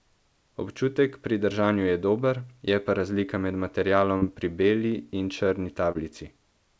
Občutek pri držanju je dober, je pa razlika med materialom pri beli in črni tablici.